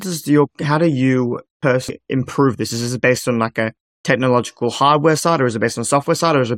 does your how do you personally improve this? Is this based on like a technological hardware side or is it based on software side or is it